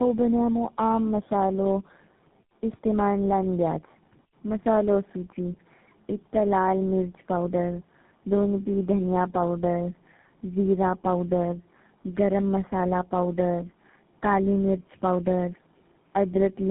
बन्यामो आम मसालों इस्तेमाल लान ग्याच। मसालों सूची, ईद ता लाल मिर्च पाउडर, दो निपी धनिया पाउडर, ज़ीरा पाउडर, गर्म मसाला पाउडर, काली मिर्च पाउडर, अदरक